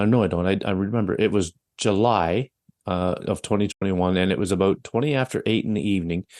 no, I don't. I, I remember it was July uh, of 2021, and it was about 20 after eight in the evening.